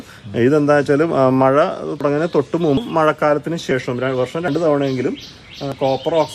ഇതെന്താ വെച്ചാല് മഴ തുടങ്ങുന്ന തൊട്ട് മുമ്പും മഴക്കാലത്തിന് ശേഷം വർഷം രണ്ടു തവണയെങ്കിലും കോപ്പർ